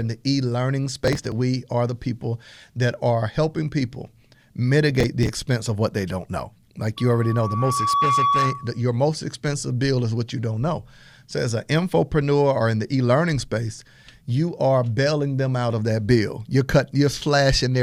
in the e-learning space that we are the people that are helping people mitigate the expense of what they don't know like you already know, the most expensive thing, your most expensive bill is what you don't know. So, as an infopreneur or in the e learning space, you are bailing them out of that bill. You're cut, you're slashing their